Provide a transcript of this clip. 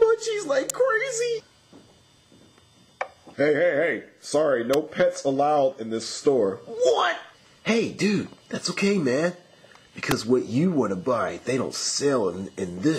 munchies like crazy. Hey, hey, hey. Sorry, no pets allowed in this store. What? Hey, dude, that's okay, man. Because what you want to buy, they don't sell in, in this